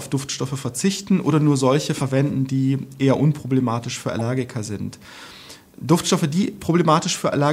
auf Duftstoffe verzichten oder nur solche verwenden, die eher unproblematisch für Allergiker sind. Duftstoffe, die problematisch für